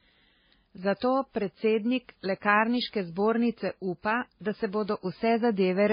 Zato predsednik lekarniške zbornice upa, da se bodo vse zadeve